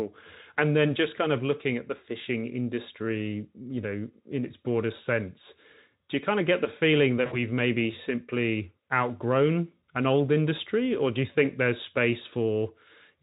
And then just kind of looking at the fishing industry, you know, in its broader sense, do you kind of get the feeling that we've maybe simply outgrown an old industry, or do you think there's space for,